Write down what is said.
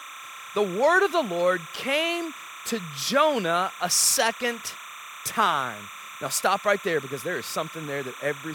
the word of the Lord came to Jonah a second time. Now, stop right there because there is something there that every